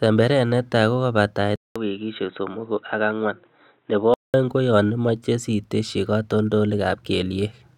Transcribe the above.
semberet netai kokabataita wikisiek somoku ak angwan. Nebo oeng' koyon imoche sitesyi katoltolikab keliek.